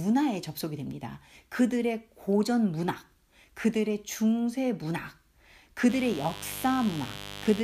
문화에 접속이 됩니다. 그들의 고전 문학, 그들의 중세 문학, 그들의 역사 문학, 그들의